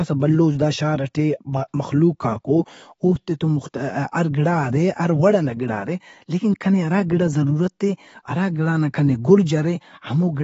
داسا بھلوس داشارئٹے مخلوقاک اواوفتے تو ہر گڑا ارے ہر وڑئنا گڑا ارے لیکن کنے ارا گِڑا ضرور اے، ارا گڑا نا کنے گُرج ارے ہمو